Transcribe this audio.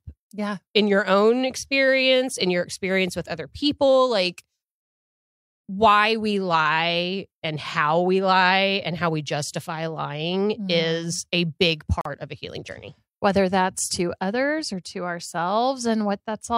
yeah. In your own experience, in your experience with other people, like why we lie and how we lie and how we justify lying mm-hmm. is a big part of a healing journey. Whether that's to others or to ourselves and what that's